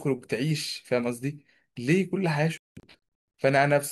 تخرج تعيش فاهم قصدي ليه كل حياة شغل فانا انا بصراحه